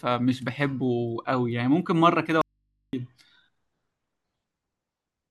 فمش بحبه قوي يعني ممكن مره كده